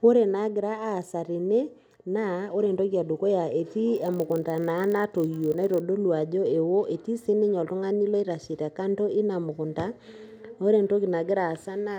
Ore inaagira aasa tene naa, ore entoki edukuya entii emukunta naa natoyio nitodolu ajo ewo etii sininye iltung'ani loitashek te[cskando ina mukunta, ore entoki garira aasa